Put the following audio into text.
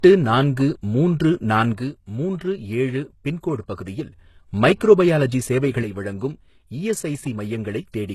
நான்கு மூன்று நான்கு மூன்று ஏழு பின்கோடு பகுதியில் மைக்ரோபயாலஜி சேவைகளை வழங்கும் இஎஸ்ஐசி மையங்களை தேடிக்